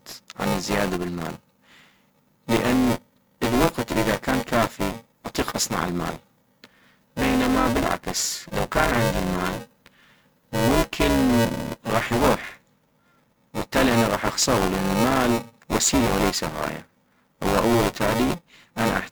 عن الزيادة بالمال. -لان الوقت اذا كان كافي اطيق اصنع المال، بينما بالعكس لو كان عندي المال ممكن ممم-غاح يغوح بالتالي انا غاح اخسغو، لان المال وسيلة وليس غاية ، هو اول وتالي انا